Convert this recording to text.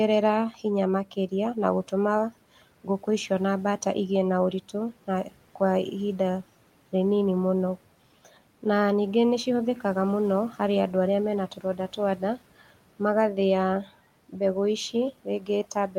hinya makĩria na gũtũma ngũkũ icio na bata igĩe na ũritũ na kwa ihinda inini mũno. Na ningĩ nĩ cĩhũthĩkaga mũno harĩ andũ aria mena tũronda twa ndaa, magathĩa mbegũ ici ringĩ ta mbegũ